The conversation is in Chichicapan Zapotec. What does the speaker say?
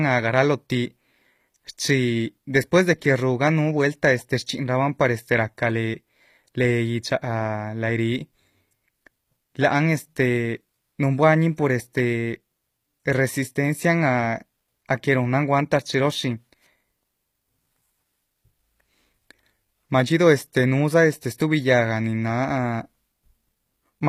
ah lóho garalohotih, shchxíhi despues de que rúhugan núhu vueltah este shchxínrabahn par este rahca léhe, léhe gui´dxaha lahyi ríh,. lac han este núhunbuañin pur este resistencian a, a que ruhunran guanta shchxí roho shín, madxíduhu este núhudza este stuhbi yáhga nin náha